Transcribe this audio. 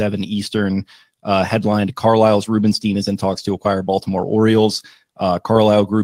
Eastern, uh, headlined Carlyle's Rubenstein is in talks to acquire Baltimore Orioles. Uh, Carlyle Group